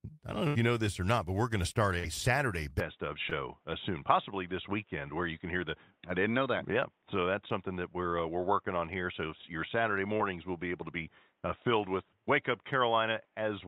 I don't know if you know this or not, but we're going to start a Saturday best of show uh, soon, possibly this weekend, where you can hear the. I didn't know that. Yeah, so that's something that we're uh, we're working on here. So your Saturday mornings will be able to be uh, filled with Wake Up Carolina as well.